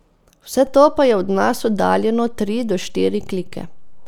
Vse to pa je od nas oddaljeno tri do štiri klike.